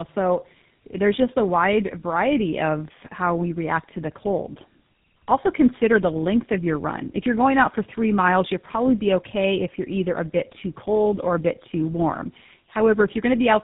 so there's just a wide variety of how we react to the cold. Also, consider the length of your run. If you're going out for three miles, you'll probably be okay if you're either a bit too cold or a bit too warm. However, if you're going to be out